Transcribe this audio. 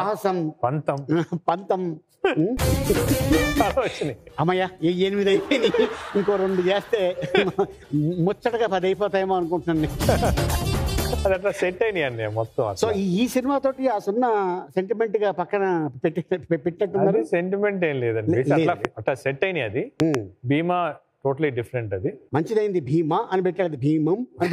సాహసం పంతం పంతం అమ్మయ్య ఎనిమిది అయిపోయి ఇంకో రెండు చేస్తే ముచ్చటగా పది అయిపోతాయేమో అనుకుంటున్నాను అది అట్లా సెట్ అయినాయి మొత్తం సో ఈ సినిమాతోటి ఆ సున్న సెంటిమెంట్ గా పక్కన పెట్టి పెట్టినట్టున్నారు సెంటిమెంట్ ఏం లేదండి అట్లా అట్లా సెట్ అయినాయి అది భీమా టోటలీ డిఫరెంట్ అది మంచిదైంది భీమా అని పెట్టాడు భీమం అని